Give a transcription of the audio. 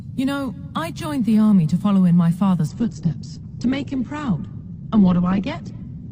You know, I joined the army to follow in my father's footsteps, to make him proud. And what do I get?